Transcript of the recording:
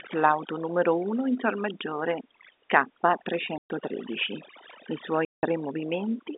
flauto numero 1 in Sol maggiore K313, nei suoi tre movimenti